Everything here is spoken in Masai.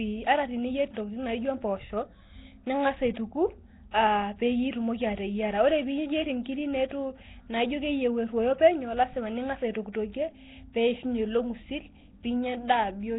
ata niyier intokitin naijo mpoosho asima pee ing'as aituku pee itumoki ateyiara. ore pee iyier inkiri naijo keyieu eruoyo penyo lasima pee ingas aitokitokie pee eishunye io ng'usil.